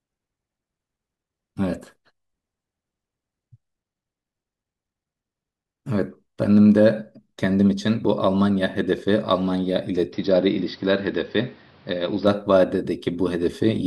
Evet. Evet. Benim de kendim için bu Almanya hedefi, Almanya ile ticari ilişkiler hedefi, e, uzak vadedeki bu hedefi